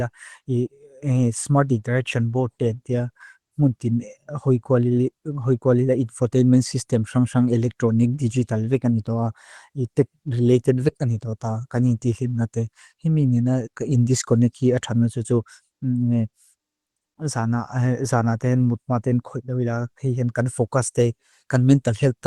la smart direction board te tia mund tin hoi kua lila infotainment system syang syang electronic digital ve kan hito a. I tek related ve kan hito ta kan hinti him na te. Himi nina in disconnecting achatlo nara tsu tsu. Zaana, zaana tehen mutma tehen koila wila hii hen kan focus te, kan mental health